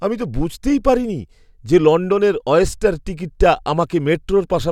আমি তো বুঝতেই পারি নি যে লণ্ডনের অয়েস্টার টিকিটটা আমাকে মেট্রোর